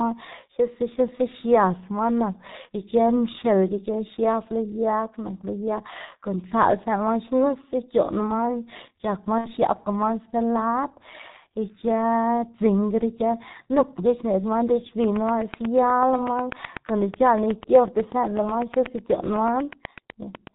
man xnuse xnuse xias man nak ic̲h̲ë mxil ki xiab lo yag nak lo yag kon tsaꞌlá zënlá man xnuse xc̲h̲oꞌn man c̲h̲ak man xiabag man xti lad, ic̲h̲ë dzingr ic̲h̲ë nupga xneꞌdz man diꞌdz xwiyma lo man lëꞌ siala manga konda ic̲h̲aꞌlá nike giobdac̲h̲e zënlá man xnuse c̲h̲oꞌn man.